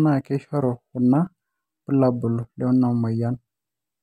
na keishoru kuna bulabul lenamoyian